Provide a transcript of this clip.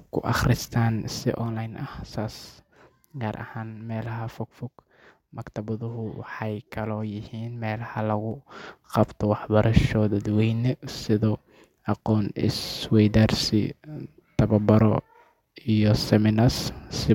ku akhriyaan si online ah, gaar ahaan meelaha fogfog. Maktabaduhu waxay kaloo yihiin meelaha lagu qabto waxbarasho dadweyne sida aqoon isweydaarsi, tababaro, iyo seminars si